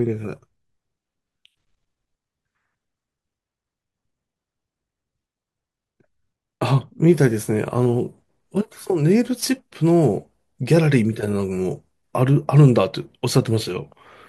いながら。あ、みたいですね。あの、割とそのネイルチップのギャラリーみたいなのもある、あるんだっておっしゃってましたよ。